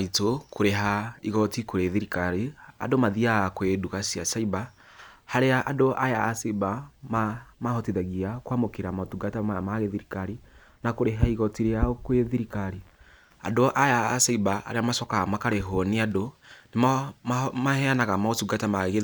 maitũ, kũrĩha igoti kũrĩ thirikari, andũ mathiaga kwĩ nduka cia cyber, harĩa andũ aya a cyber mamahotithagia kwamũkĩra motungata maya ma gĩthirikari, na kũrĩha igoti rĩao kwĩ thirikari. Andũ aya a cyber arĩa macokaga makarĩhwo nĩ andũ, nĩmaheanaga motungata ma